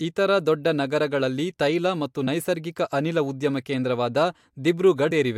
ಇತರ ದೊಡ್ಡ ನಗರಗಳಲ್ಲಿ ತೈಲ ಮತ್ತು ನೈಸರ್ಗಿಕ ಅನಿಲ ಉದ್ಯಮ ಕೇಂದ್ರವಾದ ದಿಬ್ರುಗಢ್ ಸೇರಿವೆ.